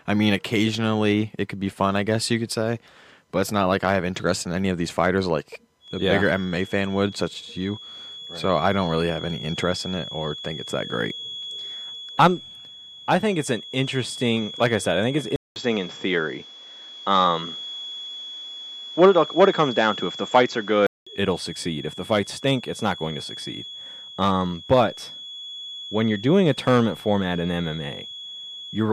I mean, occasionally it could be fun, I guess you could say, but it's not like I have interest in any of these fighters like a yeah. bigger MMA fan would, such as you. Right. So I don't really have any interest in it or think it's that great. I'm I think it's an interesting, like I said, I think it's interesting in theory. Um, what it what it comes down to, if the fights are good, it'll succeed. If the fights stink, it's not going to succeed. Um, but when you're doing a tournament format in MMA, you're